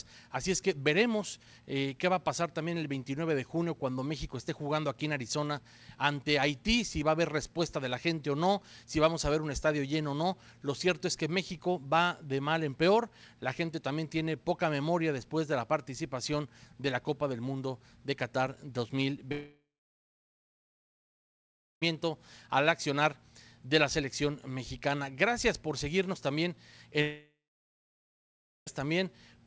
Así es que veremos eh, qué va a pasar también el 29 de junio cuando México esté jugando aquí en Arizona ante Haití, si va a haber respuesta de la gente o no, si vamos a ver un estadio lleno o no. Lo cierto es que México va de mal en peor. La gente también tiene poca memoria después de la participación de la Copa del Mundo de Qatar 2022. seguimiento al accionar de la selección mexicana. Gracias por seguirnos también en también